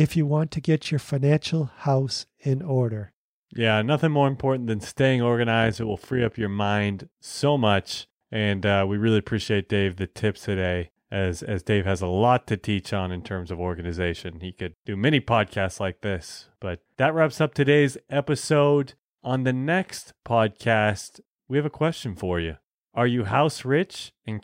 if you want to get your financial house in order. Yeah, nothing more important than staying organized. It will free up your mind so much. And uh, we really appreciate Dave the tips today, as as Dave has a lot to teach on in terms of organization. He could do many podcasts like this. But that wraps up today's episode. On the next podcast, we have a question for you. Are you house rich and